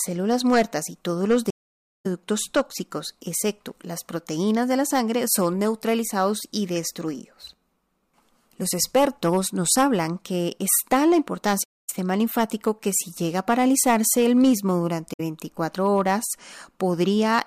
células muertas y todos los productos tóxicos, excepto las proteínas de la sangre, son neutralizados y destruidos. Los expertos nos hablan que está la importancia sistema linfático que si llega a paralizarse el mismo durante 24 horas, podría